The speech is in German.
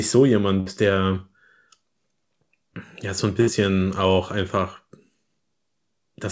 sich so jemand, der ja so ein bisschen auch einfach, dass